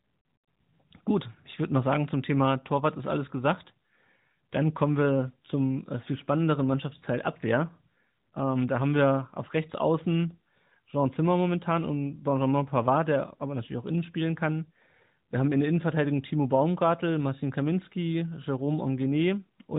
Gut, ich würde mal sagen, zum Thema Torwart ist alles gesagt. Dann kommen wir zum äh, viel spannenderen Mannschaftsteil Abwehr. Ähm, da haben wir auf rechts außen Jean Zimmer momentan und Benjamin Pavard, der aber natürlich auch innen spielen kann. Wir haben in der Innenverteidigung Timo Baumgartel, Marcin Kaminski, Jerome Ongené